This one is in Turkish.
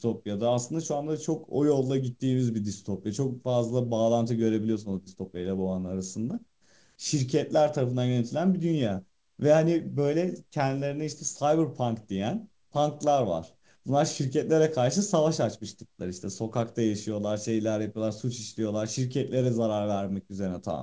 distopyada. Aslında şu anda çok o yolla gittiğimiz bir distopya. Çok fazla bağlantı görebiliyorsun o distopya ile bu an arasında. Şirketler tarafından yönetilen bir dünya. Ve hani böyle kendilerine işte cyberpunk diyen punklar var. Bunlar şirketlere karşı savaş açmış tipler işte. Sokakta yaşıyorlar, şeyler yapıyorlar, suç işliyorlar. Şirketlere zarar vermek üzerine tamamen